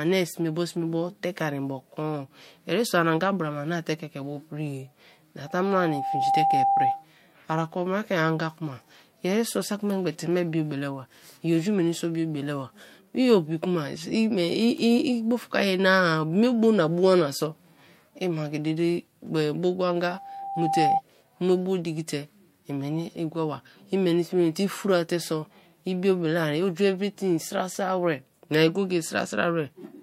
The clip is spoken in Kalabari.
ani sme bo tekear mbo kon, yeriso an anga bra anga brame ani ate ke ibu priye tamuno ani finji te ke ipri, ari kon me ke anga kuma yeriso sak memgba iteme biobe le iba iyo- oju menie so bio bele ba obi kma i bufka nyana-a mie bona boa- na soi mangi diri buigwo anga mute i mu i bu diki te i me ni i gwo ba i meni sme nweni i te i jo fura te so i bio bele idi everything sra sra wei mie ye go go e sra wra